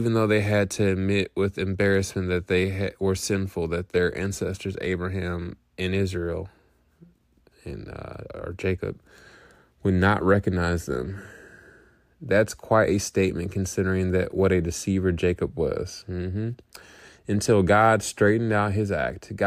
even though they had to admit with embarrassment that they were sinful, that their ancestors, Abraham and Israel, and uh, or Jacob would not recognize them. That's quite a statement considering that what a deceiver Jacob was. Mm-hmm. Until God straightened out his act,